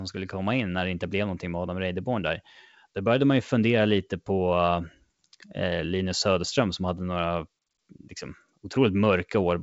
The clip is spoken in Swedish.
som skulle komma in när det inte blev någonting med Adam Reideborn där, då började man ju fundera lite på eh, Linus Söderström som hade några liksom, otroligt mörka år